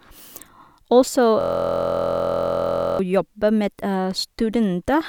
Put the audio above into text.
Og så å jobbe med studenter.